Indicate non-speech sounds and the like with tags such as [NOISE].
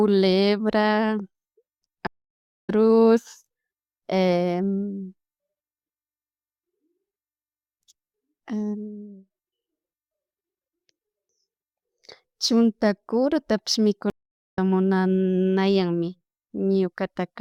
culebra, avestrus, [HESITATION] [HESITATION] chuntakuru tapish mikunata munan nayanmi ñukataka